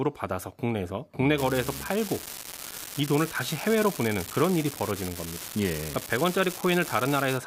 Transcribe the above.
받아서 국내에서 국내 음. 거래에서 음. 팔고 이 돈을 다시 해외로 보내는 그런 일이 벌어지는 겁니다. 예. 그러니까 100원짜리 코인을 다른 나라에서